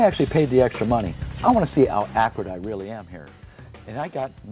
actually paid the extra money. I want to see how accurate I really am here. And I got